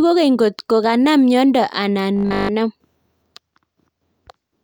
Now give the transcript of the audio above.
kokeny nkot ko konam nyonto anan manam